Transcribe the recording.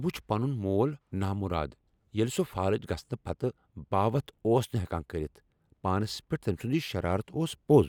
وچھ پنن مول نامراد ییٚلہ سہ فالج گژھنہٕ پتہٕ باوتھ اوس نہ ہیکان کٔرِتھ۔ پانس پیٹھ تمۍ سنٛد یہ شرارت اوس پوٚز۔